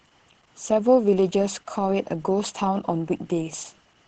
several villagers call IT A ghost Town on weekdays